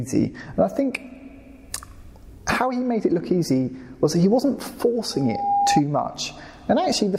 easy. And I think how he made it look easy was that he wasn't forcing it too much. And actually, the